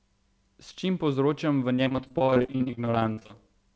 S čim povzročam v njem odpor in ignoranco?